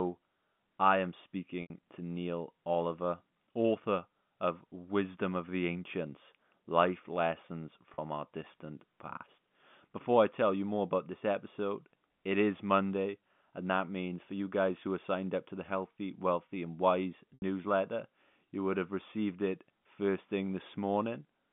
I am speaking to Neil Oliver, author of Wisdom of the Ancients Life Lessons from Our Distant Past. Before I tell you more about this episode, it is Monday, and that means for you guys who are signed up to the Healthy, Wealthy, and Wise newsletter, you would have received it first thing this morning.